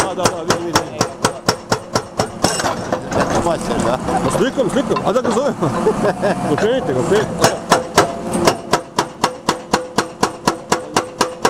da, da, da, vidim, vidim. E, da? slikom, slikom, a da ga zovemo. Okrenite ga, ga.